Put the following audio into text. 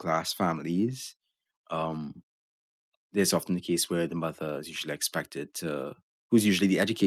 class families. Um, there's often the case where the mother is usually expected to, who's usually the